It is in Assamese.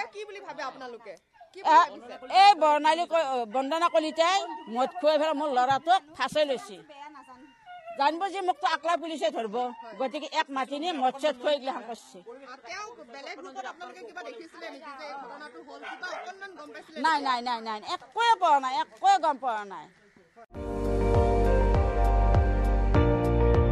এই বৰ্ণালী বন্দনা কলিতাই মদ খুৱাই পেলাই মোৰ ল'ৰাটোক ফাঁচে লৈছে জানব যে মোকতো আকলা পুলিচে ধৰিব গতিকে এক মাটি নি মৎস্যত খুৱাই এইগিলাখন কৰিছে নাই একোৱে গম পোৱা নাই